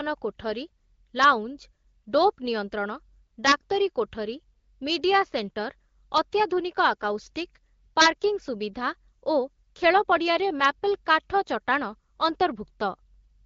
କୋଠରୀ, lounge, dope ନିୟନ୍ତ୍ରଣ, ଡାକ୍ତରୀ କୋଠରୀ, ମିଡିଆ ସେଣ୍ଟର, ଅତ୍ୟାଧୁନିକ-ଆକାଉଷ୍ଟିକ୍, ପାର୍କିଂ ସୁବିଧା ଓ ଖେଳ ପଡ଼ିଆରେ ମ୍ୟାପଲ୍ କାଠ ଚଟାଣ ଅନ୍ତର୍ଭୁକ୍ତ ।